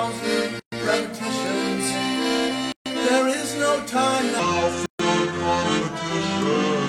thousand repetitions. There is no time now for competition.